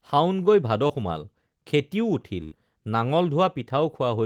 শাওণ হৈ ভাদ সুমাল খেতিও উঠিল নাঙল ধোৱা পিঠাও খোৱা হৈ